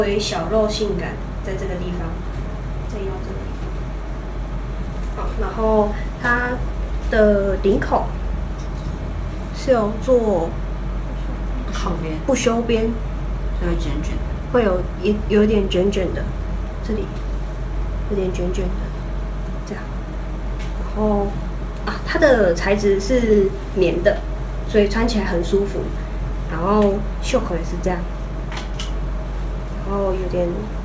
微小露性感，在这个地方。然后它的领口是有做不修边，会有卷卷，会有一有点卷卷的，这里有点卷卷的，这样，然后啊，它的材质是棉的，所以穿起来很舒服，然后袖口也是这样，然后有点